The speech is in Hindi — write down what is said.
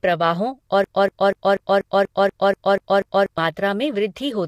प्रवाहों और मात्रा में वृद्धि